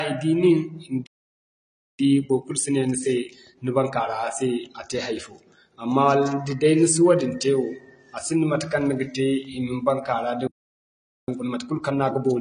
i di nin ni di baikulu si ne ni se, ni baŋkaara se a te hay'fo. Amma da'day ni si woo din te wo a sinda matekaŋ ni ga te i ma ni baŋkaara din guna matekul kaŋ no a ga boori